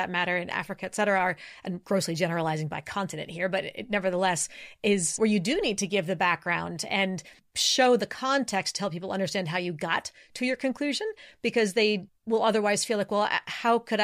that matter, in Africa, et cetera, are, grossly generalizing by continent here, but it, nevertheless is where you do need to give the background and show the context to help people understand how you got to your conclusion because they will otherwise feel like, well, how could